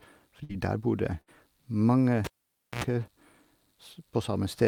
Fordi der bor det mange mennesker s på samme sted.